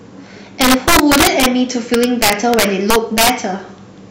and who wouldn't admit to feeling better when they look better